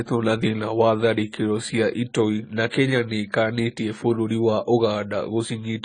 na thĩna wa tharĩkĩro cia itoi na Kenya nĩĩkanĩtie bũrũri wa Uganda gũcinyita